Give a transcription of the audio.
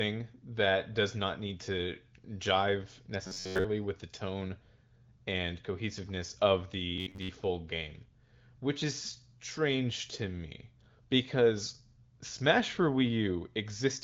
thing that does not need to jive necessarily with the tone and cohesiveness of the the full game, which is strange to me because Smash for Wii U existed